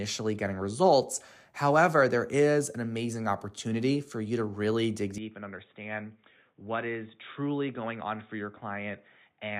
initially getting results. However, there is an amazing opportunity for you to really dig deep and understand what is truly going on for your client